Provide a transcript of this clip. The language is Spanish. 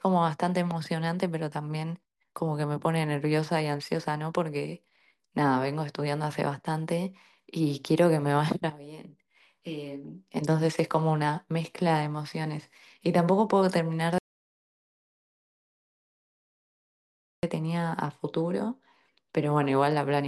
como bastante emocionante, pero también como que me pone nerviosa y ansiosa, ¿no? Porque nada, vengo estudiando hace bastante y quiero que me vaya bien. Em, entonces es como una mezcla de emociones. Y tampoco puedo terminar que tenía a futuro, pero bueno, igual la